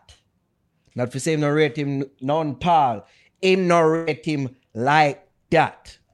Not for saying no rate him non pal. Him no rate him like that.